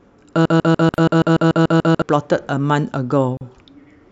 a plotted a month ago